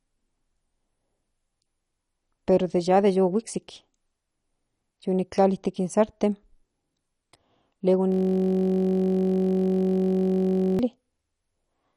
pero de ya de guiczic yonictlali itec in sarten luego unic tlalili